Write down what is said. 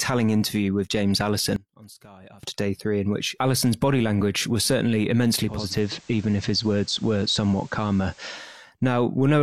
telling interview with James Allison on Sky after day three, in which Allison's body language was certainly immensely positive, even if his words were somewhat calmer. Now, we'll know